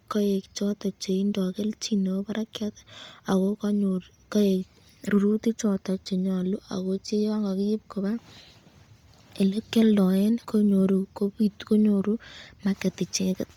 koek choton chetindo kelchin nebo barakiat ak ko konyor koik ruruti choton chenyolu ak ko cheyon ko kiib kobaa elekioldoen konyoru maket icheket.